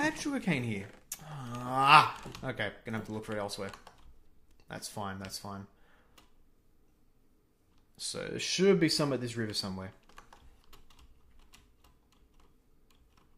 had sugarcane here. Ah, okay, gonna have to look for it elsewhere. That's fine, that's fine. So there should be some at this river somewhere.